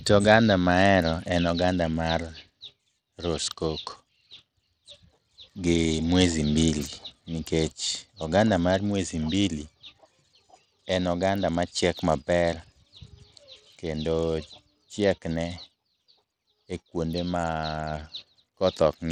oganda mahero en oganda mar roskoko gi mwezi mbili, nikech oganda mar mwezi mbili en oganda machiek maber ,kendo chiekne e kwonde ma koth ok